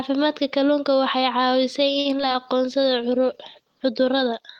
caafimaadka kalluunka waxay caawisaa in la aqoonsado cudurrada.